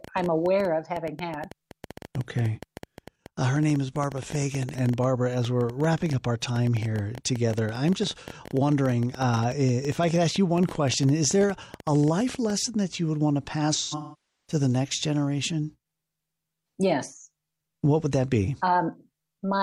I'm aware of having had. Okay. Uh, her name is Barbara Feigin. And Barbara, as we're wrapping up our time here together, I'm just wondering uh, if I could ask you one question. Is there a life lesson that you would want to pass on to the next generation? Yes. What would that be? Um, my